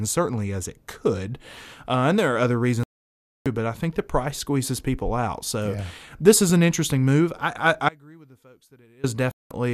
and certainly as it could. Uh, and there are other reasons but I think the price squeezes people out. So yeah. this is an interesting move. I, I, is definitely